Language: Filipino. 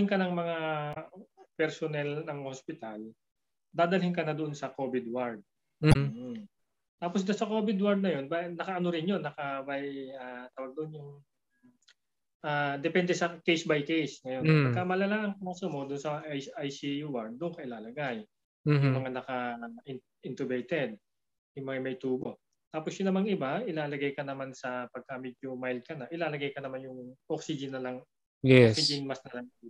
ka ng mga personnel ng hospital, dadalhin ka na doon sa COVID ward. Mm-hmm. Mm-hmm. Tapos sa COVID ward na yun, nakaano rin yun, naka by, uh, tawag doon yung uh, depende sa case by case ngayon. Mm. Pagka malala ang kaso mo doon sa ICU ward, doon ka ilalagay. Mm-hmm. Yung mga naka-intubated, yung mga may tubo. Tapos yun namang iba, ilalagay ka naman sa pagka medyo mild ka na, ilalagay ka naman yung oxygen na lang Yes. Kasi mas na lang